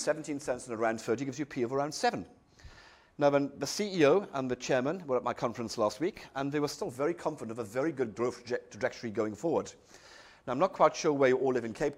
17 cents and around 30 gives you a P of around 7. Now, when the CEO and the chairman were at my conference last week, and they were still very confident of a very good growth trajectory going forward. Now, I'm not quite sure where you all live in Cape